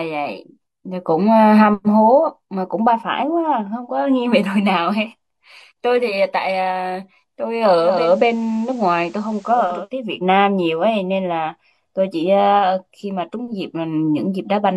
vậy Thì cũng ờ, ham hố mà cũng ba phải quá à, không có nghiêng về đội nào hết tôi thì tại ờ, tôi ở bên nước ngoài tôi không có ở trực tiếp Việt Nam nhiều ấy nên là tôi chỉ ờ, khi mà trúng dịp là những dịp đá banh